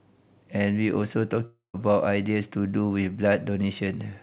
and we also talking about ideas to do with blood donation